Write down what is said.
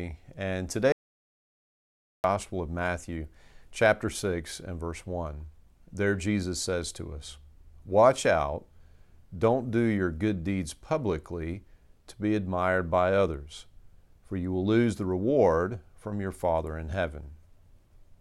me. And today Gospel of Matthew, chapter 6, and verse 1. There Jesus says to us, Watch out, don't do your good deeds publicly to be admired by others, for you will lose the reward from your Father in heaven.